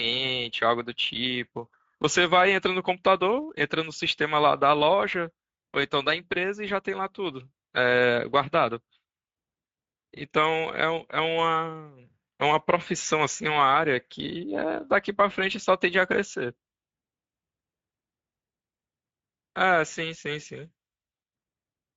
cliente, algo do tipo. Você vai, entra no computador, entra no sistema lá da loja, ou então da empresa e já tem lá tudo, é, guardado. Então é, um- é uma, é uma profissão, assim, uma área que é, daqui para frente só tende a crescer. Ah, sim, sim, sim.